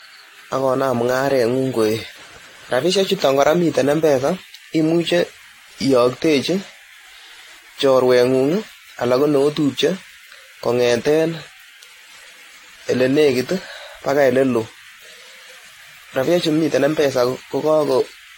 konam mungaret ngung koet rabishek chuton miten mpesa imuch iyotechi chorwengung ala ko neotupche kongeten olenekit bakai neloo rabishek chemiten mpesa ko